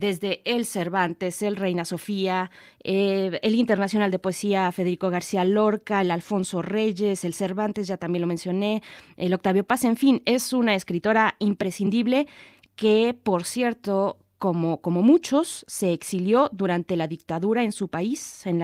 desde El Cervantes, El Reina Sofía, eh, el Internacional de Poesía Federico García Lorca, el Alfonso Reyes, El Cervantes, ya también lo mencioné, el Octavio Paz, en fin, es una escritora imprescindible que, por cierto, como, muchos, se exilió durante la dictadura en su país en la